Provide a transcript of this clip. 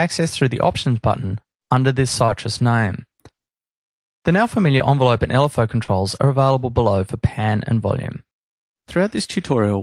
accessed through the Options button under this Sytrus name. The now familiar envelope and LFO controls are available below for pan and volume. Throughout this tutorial,